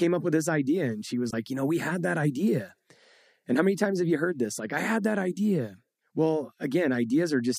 came up with this idea and she was like, you know, we had that idea. And how many times have you heard this? Like, I had that idea. Well, again, ideas are just